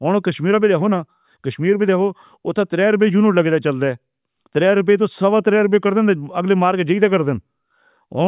کشمیر پے دیکھو نا۔ کشمیر پے دیکھو اترترے روپے یونٹ لگا چل رہا اے۔ ترے روپے تو سوا ترے کر دیں گے۔ اگلے مارکٹ جا کے دینا